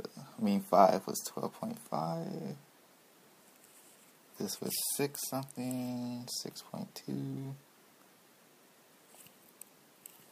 i mean 5 was 12.5 this was 6 something 6.2